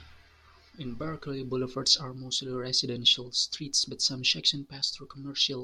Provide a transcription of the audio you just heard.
In Berkeley, boulevards are mostly residential streets, but some sections pass through commercial